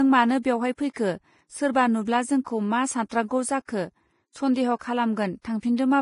मानो बेवहाय फैखो सोरबा नुब्ला जोंखौ मा सात्रांगौ जाखौ, सन्देह खालामगोन थांफिन्दो